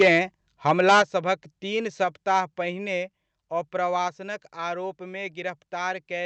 हमलासभक तीन सप्ताह पहिने अप्रवासनक आरोपमे गिरफ्तार कयल